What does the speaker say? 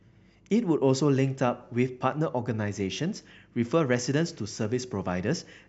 it would also link up with partner organisations refer residents to service providers